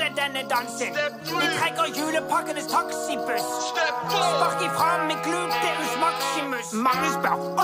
deg denne dansen. Step three. Vi trekker julepakkenes taxibuss. Step four. Spark ifra med gluteus maximus. Mange spør